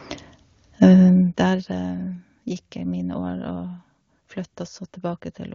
Der gikk jeg mine år og flytta så tilbake til